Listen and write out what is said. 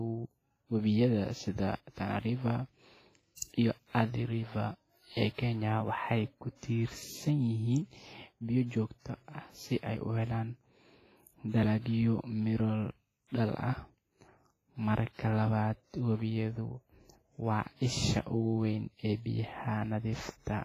webiyada sida Tana River iyo Athi River ee Kenya waxay ku tiirsan yihiin biyo joogto ah si ay u helaan dalagyo miro dhal ah. Marka labaad, webiyadu waa isha ugu weyn ee biyaha nadiifta